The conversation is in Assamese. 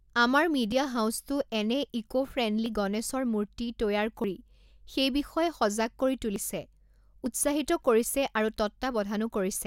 আমাৰ মি়ডিয়া হাউচতো এনে ইকো ফ্ৰেণ্ডলী গণেশৰ মূৰ্তি তৈয়াৰ কৰি সেই বিষয়ে সজাগ কৰি তুলিছে, উৎসাহিত কৰিছে আৰু তত্বাৱধানো কৰিছে।